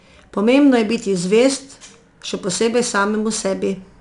Pomembno je biti zvest, še posebej samemu sebi.